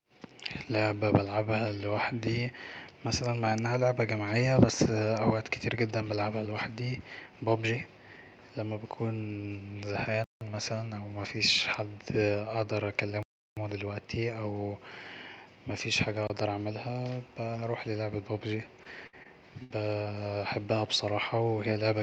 لعبة بلعبها لوحدي مثلا مع انها لعبة جماعية بس اوقات كتير جدا بلعبها لوحدي بابجي لما بكون زهقان مثلا أو مفيش حد اقدر أكلمه دلوقتي أو مفيش حاجة اقدر اعملها بروح للعبة بابجي بحبها بصراحة وهي لعبة